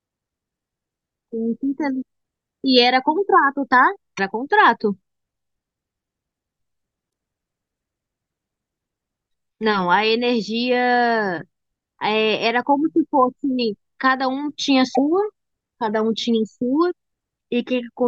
tem que entender. E era contrato, tá? Era contrato. Não, a energia é, era como se fosse cada um tinha a sua, cada um tinha a sua, e o que que